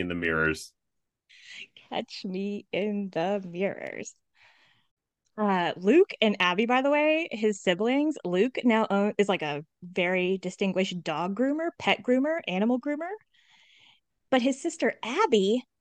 in the mirrors. Catch me in the mirrors. Uh, Luke and Abby, by the way, his siblings. Luke now own, is like a very distinguished dog groomer, pet groomer, animal groomer. But his sister Abby